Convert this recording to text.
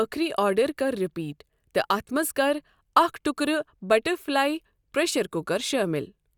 أخری آرڈر کر رِپیٖٹ تہٕ اتھ مَنٛز کر اکھ ٹُکرٕ بَٹرفلاے پرٛیٖٚشر کُکر شٲمِل۔